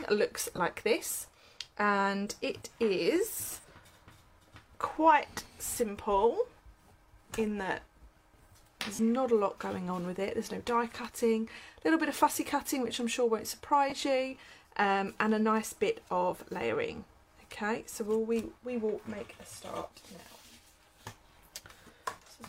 looks like this and it is quite simple in that there's not a lot going on with it. There's no die cutting, a little bit of fussy cutting, which I'm sure won't surprise you, um, and a nice bit of layering. Okay, so will we, we will make a start now